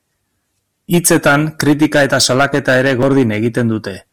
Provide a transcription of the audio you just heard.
Hitzetan, kritika eta salaketa ere gordin egiten dute,